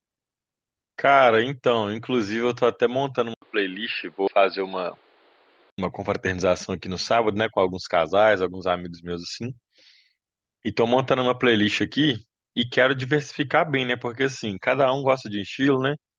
Cara, então, inclusive eu tô até montando uma playlist, vou fazer uma, uma confraternização aqui no sábado, né, com alguns casais, alguns amigos meus assim. E tô montando uma playlist aqui e quero diversificar bem, né, porque assim, cada um gosta de um estilo, né?